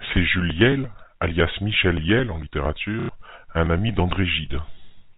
C’est Jules Iehl, alias Michel Yell en littérature, un ami d'André Gide.